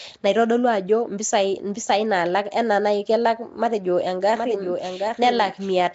naitodolu impisai naalak enaa nai matejo kelak engari, nelak